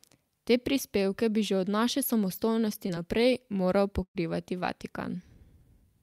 Te prispevke bi že od naše samostojnosti naprej moral pokrivati Vatikan.